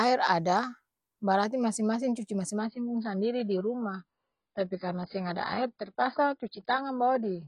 aer ada, bar'ati masing-masing cuci masing-masing pung sandiri di ruma, tapi karna seng ada aer, terpaksa cuci tangang bawa di